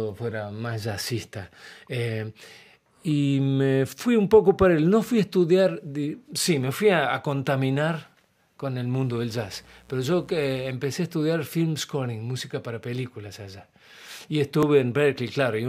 fuera más jazzista. y me fui un poco por él, no fui a estudiar, sí, me fui a contaminar con el mundo del jazz. Pero yo eh, empecé a estudiar film scoring, música para películas allá. Y estuve en Berkeley, claro, y